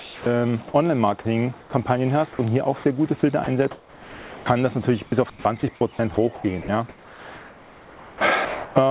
ähm, Online-Marketing-Kampagnen hast und hier auch sehr gute Filter einsetzt, kann das natürlich bis auf 20 Prozent hochgehen. Ja.